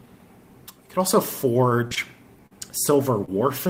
You could also forge Silver Wharf